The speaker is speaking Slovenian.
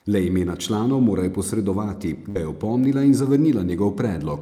Le imena članov morajo posredovati, ga je opomnila in zavrnila njegov predlog.